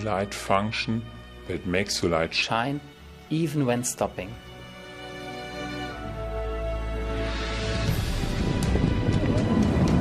light function that makes your light shine even when stopping.